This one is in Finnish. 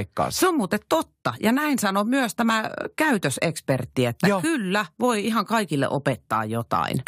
paikkaansa. Se on muuten totta. Ja näin sanoo myös tämä käytösekspertti, että Joo. kyllä voi ihan kaikille opettaa jotain.